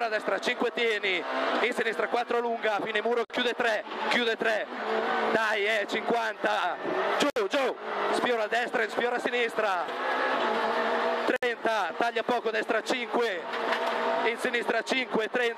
a destra 5 tieni, in sinistra 4 lunga, fine muro chiude 3, chiude 3, dai eh, 50, giù giù, sfiora a destra, sfiora a sinistra, 30, taglia poco destra 5, in sinistra 5,